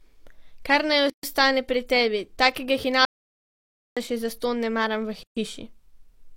Kar naj ostane pri tebi, takega hinavskega še zastonj ne maram v hiši.